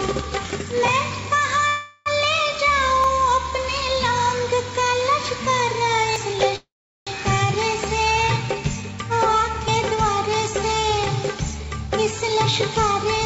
आकाश फाड़ने